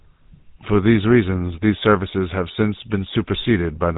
For these reasons, these services have since been superseded by the